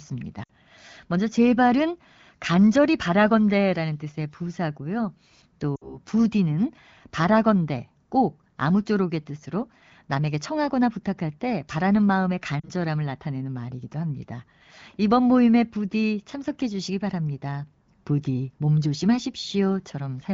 있습니다. 먼저 제발은 간절히 바라건대라는 뜻의 부사고요. 또 부디는 바라건대 꼭 아무쪼록의 뜻으로 남에게 청하거나 부탁할 때 바라는 마음의 간절함을 나타내는 말이기도 합니다. 이번 모임에 부디 참석해 주시기 바랍니다. 부디 몸조심하십시오처럼